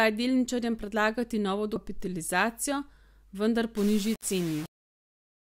delničarjem predlagati novo dokapitalizacijo, vendar po nižji ceni.